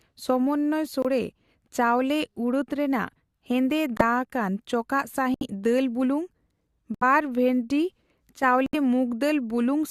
ᱥᱚᱢᱚᱱᱭᱚ ᱥᱚᱲᱮ ᱺ ᱪᱟᱣᱞᱮ ᱩᱲᱚᱫᱽ ᱨᱮᱱᱟᱜ ᱦᱮᱸᱫᱮ ᱫᱟᱹ ᱟᱠᱟᱱ ᱪᱚᱠᱟᱜ ᱥᱟᱸᱦᱤᱡ ᱫᱟᱹᱞ ᱵᱩᱞᱩᱝ᱾ ᱵᱟᱨ ᱵᱷᱮᱫᱰᱤ ᱺ ᱪᱟᱣᱞᱮ ᱢᱩᱸᱜᱽ ᱫᱟᱹᱞ ᱵᱩᱞᱩᱧ